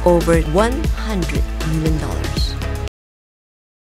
over $100 million. around.